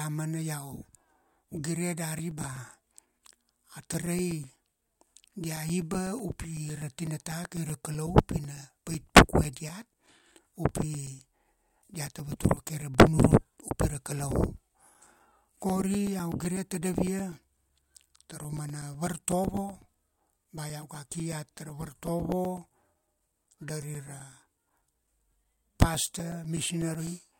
damana iau gire dari ba, a tarai dia iba u pi ra tinata kai ra Kalau pi na pait pukue diat, u pi dia ta vatur vake ra bunurut u pi ra kalau. Gori iau gire tadav ia ta ra mana vartovo ba iau ga ki iat ta ra vartovo dari ra pastor, missionary